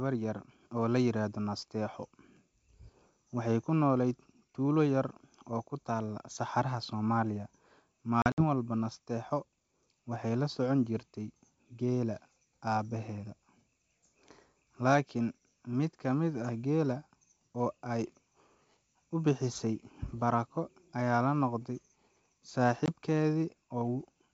gabar yar oo la yiraahdo Nasteexo. Waxay ku nooleyd tuulo yar oo ku taalla saxaraha Soomaaliya. Maalin walba, Nasteexo waxay la socon jirtay geela aabaheed, laakiin mid kamid ah geela, oo ay u bixisay "Barako", ayaa noqday saaxiibkeedii ugu